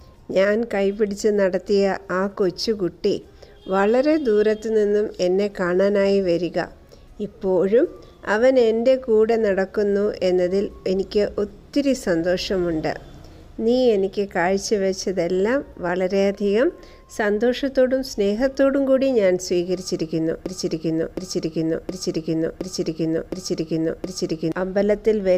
ഞാൻ കൈപിടിച്ച് നടത്തിയ ആ കൊച്ചുകുട്ടി വളരെ ദൂരത്തു നിന്നും എന്നെ കാണാനായി വരിക ഇപ്പോഴും അവൻ എൻ്റെ കൂടെ നടക്കുന്നു എന്നതിൽ എനിക്ക് ഒത്തിരി സന്തോഷമുണ്ട് നീ എനിക്ക് കാഴ്ചവെച്ചതെല്ലാം വളരെയധികം സന്തോഷത്തോടും സ്നേഹത്തോടും കൂടി ഞാൻ സ്വീകരിച്ചിരിക്കുന്നു അമ്പലത്തിൽ